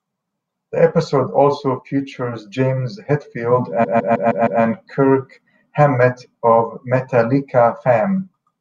The episode also features James Hetfield and Kirk Hammett of Metallica fame.